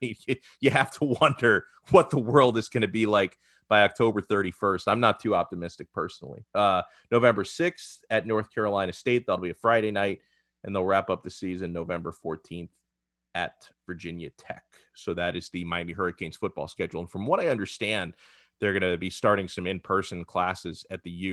mean, you have to wonder what the world is going to be like by October 31st. I'm not too optimistic personally. Uh, November 6th at North Carolina State, that'll be a Friday night, and they'll wrap up the season November 14th at Virginia Tech. So that is the Miami Hurricanes football schedule. And from what I understand, they're going to be starting some in person classes at the